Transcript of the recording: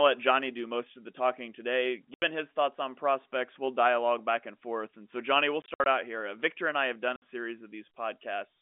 let Jonny do most of the talking today. Given his thoughts on prospects, we'll dialogue back and forth. And so, Jonny, we'll start out here. Uh, Victor and I have done series of these podcasts